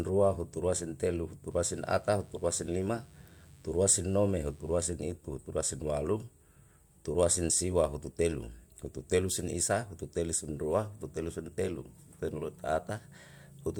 rua huturua sin telu huturua sin ata huturua sin lima huturua sin nome huturua sin itu huturua sin walu huturua sin siwa hututelu, hututelu sin isa hututelu sin rua hututelu sin telu hututen rueta'ata